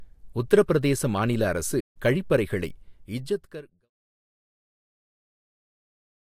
உத்தரப்பிரதேச மாநிலஅரசு, கழிப்பறைகளை இஜ்ஜத்கர் கௌரவ இல்லம் என்ற பெயரிட்டு குறிப்பிட்டுள்ளது.